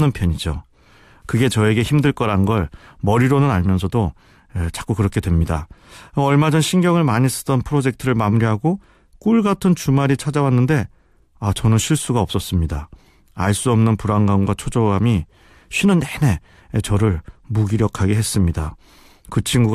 편이죠. 그게 저에게 힘들 거란 걸 머리로는 알면서도 자꾸 그렇게 됩니다. 얼마 전 신경을 많이 쓰던 프로젝트를 마무리하고 꿀 같은 주말이 찾아왔는데 아, 저는 실수가 없었습니다. 알 수 없는 불안감과 초조함이 쉬는 내내 저를 무기력하게 했습니다. 그 친구가